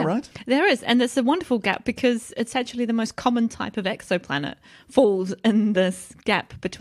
that right? There is, and it's a wonderful gap because it's actually the most common type of exoplanet falls in this gap between